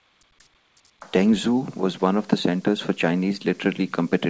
Tengzhou was one of the centers for Chinese literary competitive